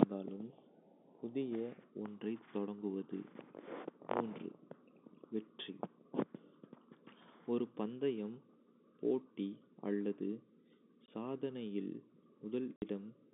இருந்தாலும், புதிதாக ஒன்றைத் தொடங்குவது. வெற்றி ஒரு பந்தயம், போட்டி அல்லது சாதனையில் முதல் இடம்,